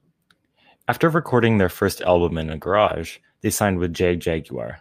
After recording their first album in a garage, they signed with Jagjaguwar.